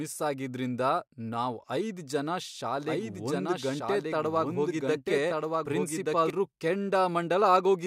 Miss ಆಗಿದ್ರಿಂದ ನಾವ್ ಐದ್ ಜನ ಶಾಲೆಗ್ ಒಂದ್ಗಂಟೆ ತಡವಾಗ್ ಹೋಗಿದ್ದಕ್ಕೆ ಪ್ರಿನ್ಸಿಪಾಲ್ರು ಕೆಂಡಾಮಂಡಲ ಆಗೋಗಿದ್ರು.